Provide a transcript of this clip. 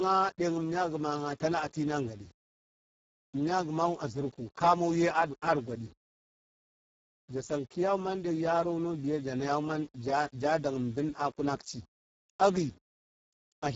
yang dan emyangmaen na tala a tinan gade, emyangmau a zurku kamuye argwadi, ja sankiyauman dang yaron beya jana yauman ja jadan emdin əndən a kunakci agi a